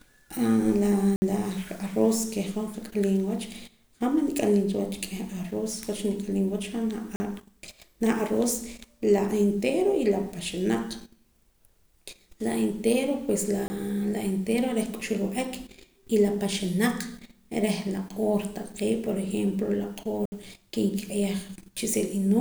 La la arroz ke hoj qat'aliim wach han man wat'aliim ta k'ieh wach arroz wach wat'aliim wach jjanaj aroos enteero y la paxanaq la enteero pues la enteeo reh k'uxb'al wa'ak y la paxanaq reh la q'oor taqee' por ejemplo la q'oor ke nkik'ayaj chu'sil inuup